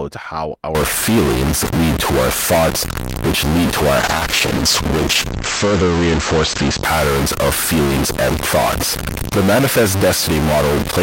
how our feelings lead to our thoughts, which lead to our actions, which further reinforce these patterns of feelings and thoughts. The Manifest Destiny model plays on